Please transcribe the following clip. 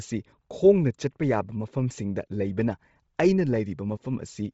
ꯑꯁꯤ ꯈꯣꯡꯅ ꯆꯠꯄ ꯌꯥꯕ ꯃꯐꯝꯁꯤꯡꯗ ꯂꯩꯕꯅ ꯑꯩꯅ ꯂꯩꯔꯤꯕ ꯃꯐꯝ ꯑꯁꯤ